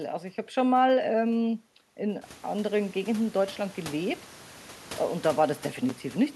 also ich habe schon mal ähm, in anderen Gegenden Deutschland gelebt äh, und da war das definitiv nicht